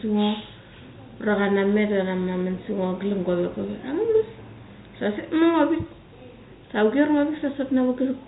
sa ngo. Ura kana met da kana meraman sa ngo glem go vek. Sa chusek ma ngo arik, sa ka guer ngo arik sa sot nava gerep.